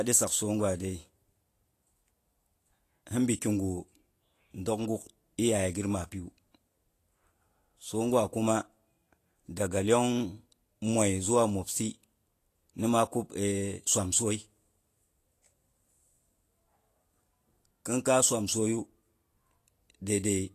dadi sak soi gwa dei. Hiribi kigu dok guk iyaye gir maa piwu soi gwa kuma daga lyong mwoi zuwa mwopsi ni ma kub e swam soi. Khinkai swam soi yu, dai dai